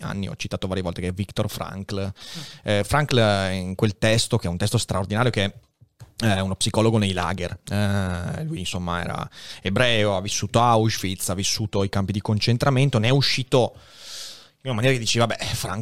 anni ho citato varie volte, che è Viktor Frankl. Mm. Eh, Frankl eh, in quel testo, che è un testo straordinario, che è eh, uno psicologo nei lager. Eh, lui, insomma, era ebreo, ha vissuto Auschwitz, ha vissuto i campi di concentramento, ne è uscito in una maniera che diceva, beh, Frankl